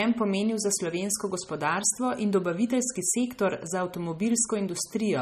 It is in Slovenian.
pomenil za slovensko gospodarstvo in dobaviteljski sektor za avtomobilsko industrijo?